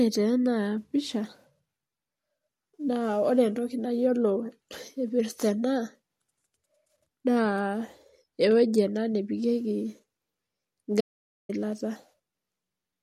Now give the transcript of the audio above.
taa enapisha naa ore entoki nayiolo irpirta ena naa ore ena naa ewueji ena napikieki ingarin eilata